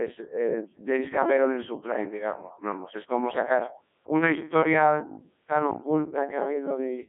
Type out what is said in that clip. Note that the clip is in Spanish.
es eh, James Cameron en su prime, digamos, vamos, es como sacar una historia tan oculta que ha habido de